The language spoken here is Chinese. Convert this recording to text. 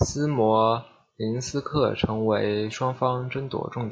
斯摩棱斯克成为双方争夺重点